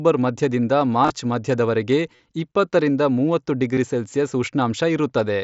ಮಧ್ಯದಿಂದ ಮಾರ್ಚ್ ಮಧ್ಯದವರೆಗೆ, ಇಪ್ಪತ್ತರಿಂದ ಮೂವತ್ತು ಡಿಗ್ರಿ ಸೆಲ್ಸಿಯಸ್ ಉಷ್ಣಾಂಶ ಇರುತ್ತದೆ.